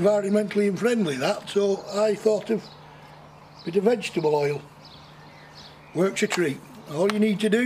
environmentally friendly, that, so I thought of a bit of vegetable oil. Works a treat. All you need to do,